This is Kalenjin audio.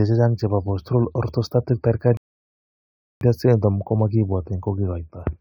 chechang' chebo postural orthostatic tachycardia syndrome komakibwotyin kokikoitoo